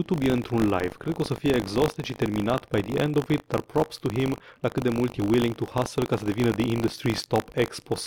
YouTube e într-un live. Cred că o să fie exhausted și terminat by the end of it, dar props to him la cât de mult e willing to hustle ca să devină the industry's top expo